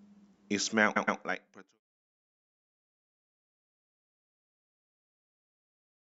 it smelt like petroleum and that was disturbing